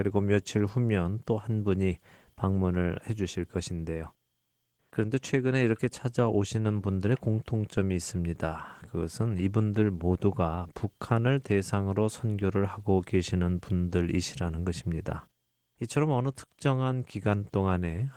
그리고 며칠 후면 또 한 분이 방문을 해 주실 것인데요. 그런데 최근에 이렇게 찾아오시는 분들의 공통점이 있습니다. 그것은 이분들 모두가 북한을 대상으로 선교를 하고 계시는 분들이시라는 것입니다. 이처럼 어느 특정한 기간 동안에